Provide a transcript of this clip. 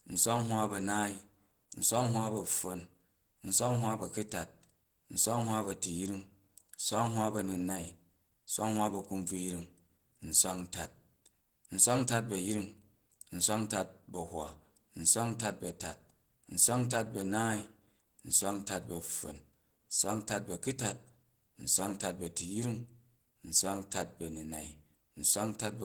nswak nhwa ba̱ a̱naai, nswak nhwa bu̱ a̱pffon, nswak nhwa ba̱ a̱kutat, nswak nhwa bu̱ atryring, nswak nhwa bu̱ a̱nunai, nswak nhwa bu̱ a̱kunbruyung, nswak ntat, nswak a̱tat bu̱ ayring, nswak ntat bu̱ a̱hwa, nswak ntat bu̱ a̱naai, nswak ntat ba̱ a̱pffon, nswak ntat ba̱ a̱kutat, nswak ntat bu̱ a̱tyring, nswak ntat bu̱ a̱nunai, nswak ntat bu̱